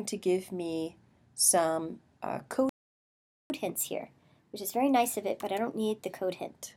to give me some uh, code hints here, which is very nice of it, but I don't need the code hint.